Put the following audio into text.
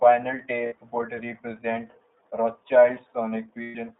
final tape would represent Rothchild's sonic vision